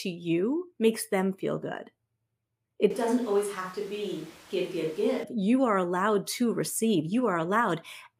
you makes them feel good. It doesn't always have to be give, give, give. You are allowed to receive. You are allowed.